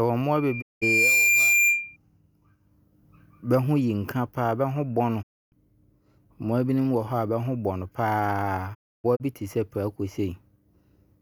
Yɛwɔ mmoa bebree ɛwɔ hɔ a, bɛho yi nka paa, bɛho bɔn no. Mmoa binom wɔ hɔ a bɛho bɔn paa. Aboa bi te sɛ Prako sei,